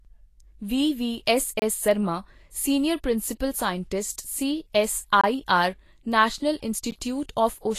VV S S Sarma, senior principal scientist, CSIR national institute of